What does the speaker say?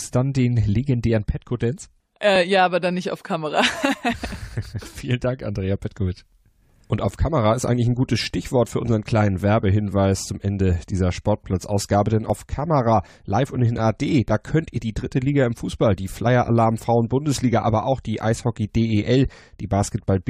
es dann den legendären Petko-Dance? Äh, ja, aber dann nicht auf Kamera. Vielen Dank, Andrea Petkovic. Und auf Kamera ist eigentlich ein gutes Stichwort für unseren kleinen Werbehinweis zum Ende dieser Sportplatzausgabe. denn auf Kamera, live und in AD, da könnt ihr die dritte Liga im Fußball, die Flyer-Alarm Frauen-Bundesliga, aber auch die Eishockey-DEL, die Basketball-BBL